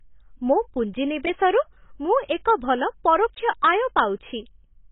ମୋ ପୁଞ୍ଜିନିବେଶରୁ ମୁଁ ଏକ ଭଲ ପରୋକ୍ଷ ଆୟ ପାଉଛି।